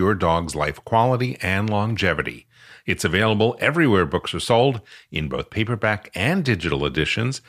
Your Dog's Life Quality and Longevity. It's available everywhere books are sold, in both paperback and digital editions,